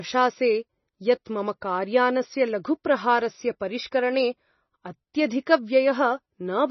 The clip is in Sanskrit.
आशासे यत् मम कार्यानस्य लघुप्रहारस्य परिष्करणे अत्यधिकः व्ययः न